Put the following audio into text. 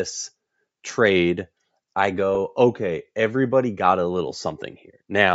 this trade, I go, okay, everybody got a little something here. Now,